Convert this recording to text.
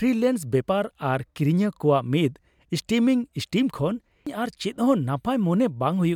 freelance ᱵᱮᱯᱟᱨ ᱟᱨ ᱠᱤᱨᱤᱧᱤᱭᱟᱹ ᱠᱚᱣᱟᱜ ᱢᱤᱫ ᱥᱴᱤᱢᱤᱝ ᱥᱴᱤᱢ ᱠᱷᱚᱱ ᱟᱨ ᱪᱮᱫ ᱦᱚᱸ ᱱᱟᱯᱟᱭ ᱢᱚᱱᱮ ᱵᱟᱝ